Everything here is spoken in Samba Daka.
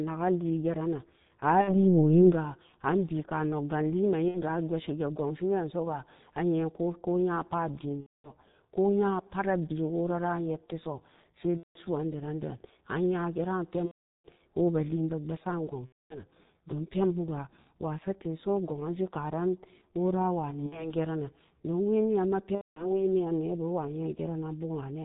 nagaligera-nan an aliwo enga anbi ka nogga enlime enga apbeshige gonshi densoga a'nyeko nya ko'nyapa bien-neso ko nyapara bien worara enyeptiso sai su'an deran den an'nya geran penbuden wobe lienbe pbesa'an gongshi denan dim penbuga was atesogo'anje karan wora awa nyen gera-nan dimwemiyon ma penba'an wemiyan nebuwa nye geran nanbo nwane.